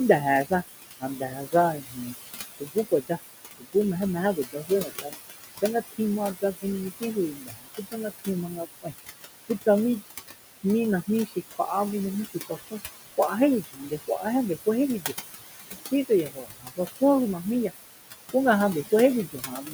ndejesa ndejesa ijin tuku kuacha tuku mejemeje kuacha fae ngat'a tsanga tjimá tsanga tjimijnisuinri ndeje ku tsanga tjin jmanga kúaen ku tsa mí-mí najmi xi kjua'á mí najmí xi faxkun fa'aji kui chu nde fa'ají nde faéjí kui chu tsikjítse yajo'e ja faxkúnxu najmiya ku nga ja nde faéji kui ja